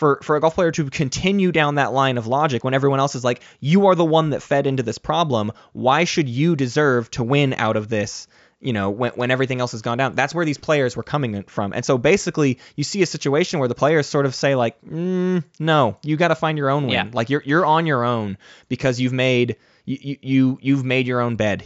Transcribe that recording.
for for a golf player to continue down that line of logic when everyone else is like you are the one that fed into this problem, why should you deserve to win out of this? You know, when, when everything else has gone down, that's where these players were coming from. And so basically, you see a situation where the players sort of say like, mm, "No, you got to find your own win. Yeah. Like you're you're on your own because you've made you you you've made your own bed